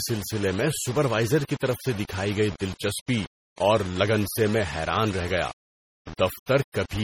سلسلے میں سپروائزر کی طرف سے دکھائی گئی دلچسپی اور لگن سے میں حیران رہ گیا۔ دفتر کبھی